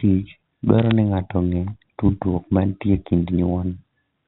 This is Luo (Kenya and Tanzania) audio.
kich dwaro ni ng'ato ong'e tudruok mantie e kind nyuon.